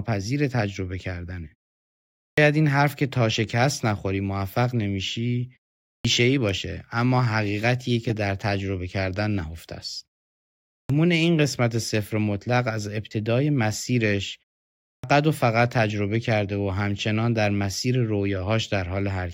ناپذیر تجربه کردنه. شاید این حرف که تا شکست نخوری موفق نمیشی کلیشه ای باشه اما حقیقتیه که در تجربه کردن نهفته است. مهمون این قسمت صفر مطلق از ابتدای مسیرش فقط و فقط تجربه کرده و همچنان در مسیر رویاهاش در حال